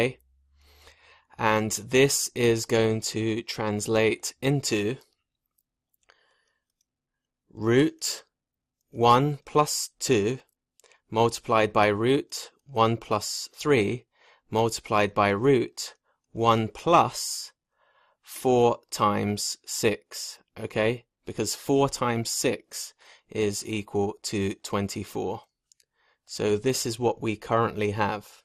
and this is going to translate into root 1 plus 2 multiplied by root 1 plus 3 multiplied by root 1 plus 4 times 6, okay? Because 4 times 6 is equal to 24. So this is what we currently have.